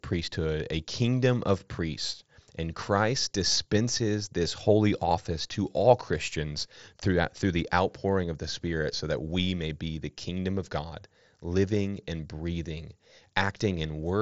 priesthood, a kingdom of priests, and Christ dispenses this holy office to all Christians through, through the outpouring of the Spirit so that we may be the kingdom of God, living and breathing, acting in